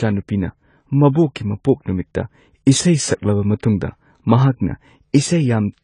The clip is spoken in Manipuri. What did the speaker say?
ꯃꯆꯥꯅꯨꯄꯤꯅ ꯃꯕꯣꯛꯀꯤ ꯃꯄꯣꯛ ꯅꯨꯃꯤꯠꯇ ꯏꯁꯩ ꯁꯛꯂꯕ ꯃꯇꯨꯡꯗ ꯃꯍꯥꯛꯅ ꯏꯁꯩ ꯌꯥꯝ